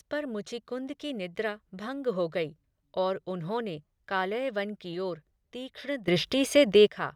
पर मुचिकुन्द की निद्रा, भंग हो गई, और उन्होने कालयवन की ओर, तीक्ष्ण दृष्टि से देखा